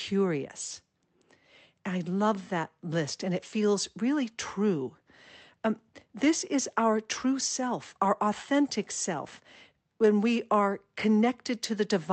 curious. I love that list, and it feels really true. Um, this is our true self, our authentic self, when we are connected to the